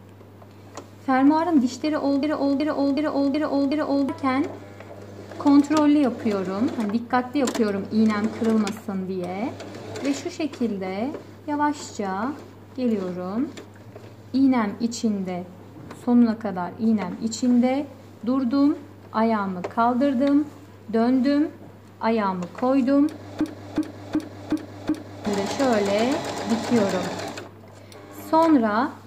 fermuarın dişleri olduğu yaparken kontrollü yapıyorum. Yani dikkatli yapıyorum iğnem kırılmasın diye. Ve şu şekilde yavaşça Geliyorum. İğnem içinde sonuna kadar iğnem içinde durdum. Ayağımı kaldırdım. Döndüm. Ayağımı koydum şekilde şöyle dikiyorum. Sonra